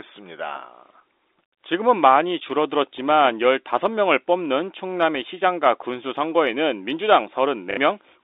출마했습니다. 지금은 많이 줄어들었지만 15명을 뽑는 충남의 시장과 군수 선거에는 민주당 34명,